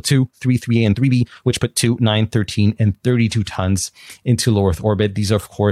2, 3, 3A, and 3B, which put 2, 9, 13, and 32 tons into low Earth orbit. These, of course,